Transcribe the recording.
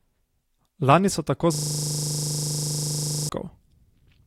Lani so tako odpadkov.